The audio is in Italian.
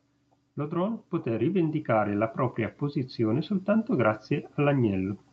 Lodron poté rivendicare la propria posizione soltanto grazie all'agnello.